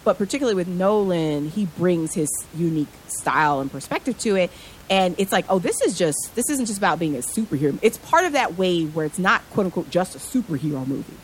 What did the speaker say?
but particularly with Nolan, he brings his unique style and perspective to it. And it's like, oh, this is just, this isn't just about being a superhero. It's part of that wave where it's not quote unquote just a superhero movie,